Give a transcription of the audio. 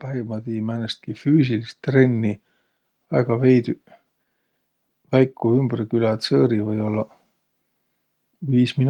päiv ma tii määnestki füüsilist trenni väega veidüq. Väiku ümbre külä tsõõri või-ollaq, viis